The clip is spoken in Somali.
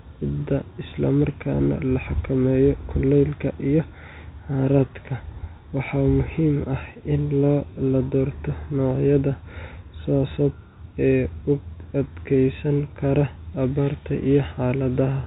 ciidda isla markaana la xakameeyo kuleylka iyo harraadka. Waxaa muhiim ah in la doorto noocyada soursop ee u adkeysan kara abaarta iyo xaaladaha